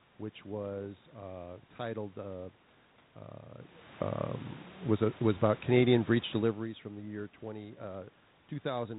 which was uh, titled uh, uh, um, was a, was about Canadian breech deliveries from the year 20, uh, 2003